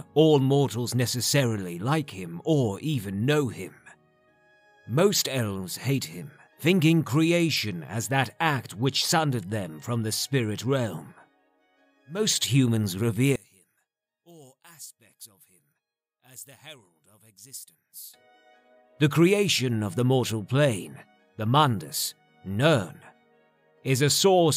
all mortals necessarily like him or even know him. Most elves hate him, thinking creation as that act which sundered them from the spirit realm. Most humans revere him, or aspects of him, as the herald of existence. The creation of the mortal plane, the Mundus, Nirn, is a source